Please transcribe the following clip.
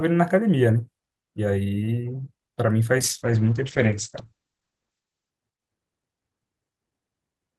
indo na academia, né? E aí, pra mim faz, faz muita diferença, cara.